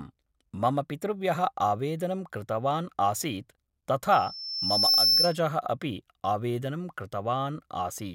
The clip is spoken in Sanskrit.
मम पितृव्य: आवेदनं कृतवान् आसीत् तथा मम अग्रज: अपि आवेदनं कृतवान् आसीत्